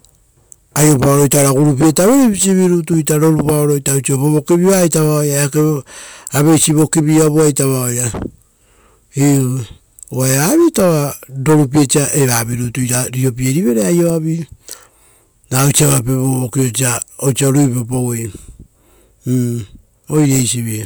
aiopaoro ora gurutavere visi vi rutu rorupaoro ita oiso vovokivio a ita vao apeisi vokivi avuaita vaoia. Iu, uva evavita oa rorupiesa evavirutu ita riropie rivere aioavi. ra oisi avape vovoki osa oisi riupapauei oire eisivi.